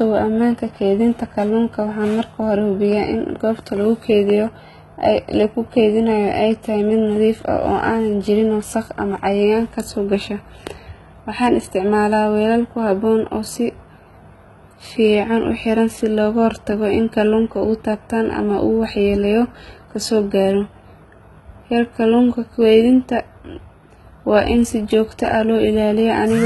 sugo ammaanka keydhinta kallunka waxaan marka hore hubiyaa in goobta lagu keydinayo ay tahay mid nadiif ah oo aanay jirin wasakh ama cayayaanka soo gasha. Waxaan isticmaalaa weelal ku habboon oo si fiican u xiran si looga hortago in kallunku uu taabtaan ama uu waxyeelo ka soo gaadho. Heerkulka keydinta waa in si joogto ah loo ilaaliyaa anigoo